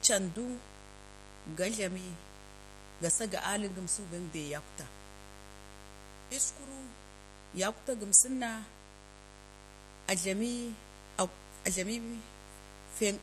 candu, ga jlami ga sagi alig gasu bai, bee yakta, əskuru yakta gənsin na a jlami ək, aəlami ni fee,